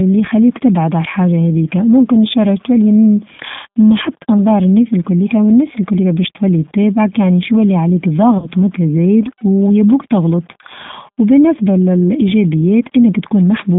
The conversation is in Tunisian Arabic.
يخليك تبعد على الحاچة هاديكا، ممكن الشرع التالي محط أنظار الناس الكليكا والناس الكليكا باش تولي تتابعك يعني شي يولي عليك ظغط متزايد أو يا بوك تغلط، وبالنسبة الايچابيات أنك تكون محبوب